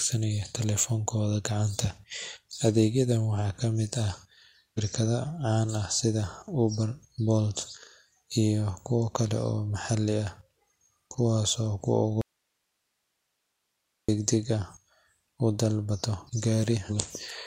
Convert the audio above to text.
adeegsanaya taleefankooda gacanta. Adeegyadan waxaa ka mid ah shirkado caan ah sida Uber, Bolt, iyo kuwa kale oo maxalli ah, kuwaasoo kuu degdeg ah u dalbato gaari jooga